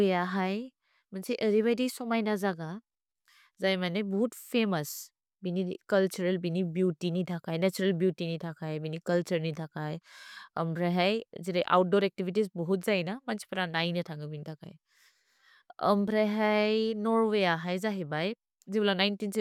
है, बेन्सि एरिबेदि सोमज्न जग, जयि मेने बुहुत् फमोउस्, बिनि चुल्तुरल्, बिनि बेऔत्य् नि थकै, नतुरल् बेऔत्य् नि थकै, बिनि चुल्तुरल् नि थकै। अम्ब्रे है, जिदे ओउत्दूर् अच्तिवितिएस् बुहुत् जयिन, बन्सि प्रन नैन थन्ग बिनि थकै। अम्ब्रे है, नोर्वेगिअ है जहि बै, जिबिल १९थ्